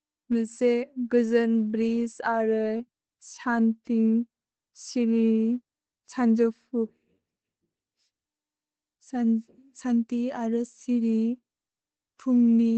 मिन्से गुजुन्, ब्रीजे, अरे, स्न्तिन्ग्, सिलि, स्न्ति अरे, सिलि, फुन्ग्नि